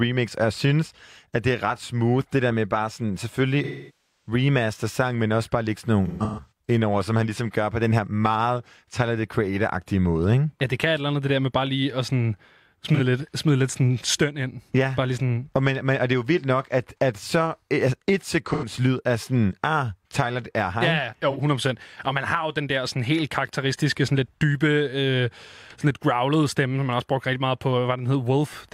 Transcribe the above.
remix, og jeg synes, at det er ret smooth, det der med bare sådan, selvfølgelig remaster sang, men også bare lægge sådan nogle uh, indover, som han ligesom gør på den her meget Tyler, the Creator-agtige måde, ikke? Ja, det kan et eller andet, det der med bare lige at sådan smide lidt, smide lidt sådan støn ind. Ja. Bare lige sådan... Og, men, men, og det er jo vildt nok, at, at så altså, et sekunds lyd er sådan, ah, Tyler er han. Ja, jo, 100%. Og man har jo den der sådan helt karakteristiske, sådan lidt dybe, øh, sådan lidt growlede stemme, som man også brugte rigtig meget på, hvad den hed, Wolf,